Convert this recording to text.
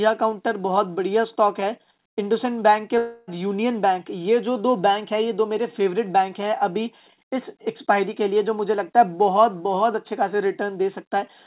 बढ़िया काउंटर बहुत बढ़िया स्टॉक है इंडोसेंट बैंक के यूनियन बैंक ये जो दो बैंक है ये दो मेरे फेवरेट बैंक है अभी इस एक्सपायरी के लिए जो मुझे लगता है बहुत बहुत अच्छे खासे रिटर्न दे सकता है